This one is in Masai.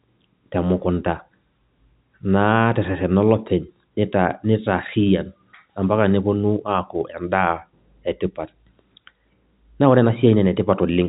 temukunta, naaterrerrena olopeny nitaarriyian, ampaka neponu aaku endaa etipat. Na ore enasiai naa enetipat oleng',